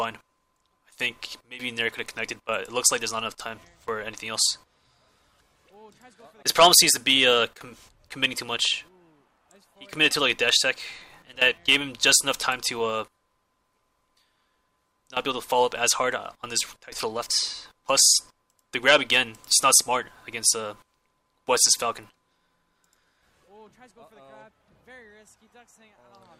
fine. I think maybe Nair could have connected, but it looks like there's not enough time for anything else. His problem seems to be uh, com committing too much. He committed to like a dash tech, and that gave him just enough time to uh, not be able to follow up as hard uh, on this tech to the left. Plus, the grab again, it's not smart against uh, West's Falcon. Oh, tries to go for the grab. Very risky. Ah,